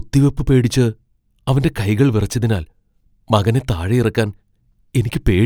കുത്തിവെപ്പ് പേടിച്ച് അവന്റെ കൈകൾ വിറച്ചതിനാൽ മകനെ താഴെയിറക്കാൻ എനിക്ക്